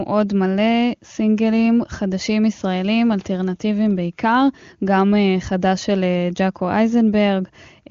עוד מלא סינגלים חדשים ישראלים, אלטרנטיביים בעיקר, גם אה, חדש של אה, ג'קו אייזנברג,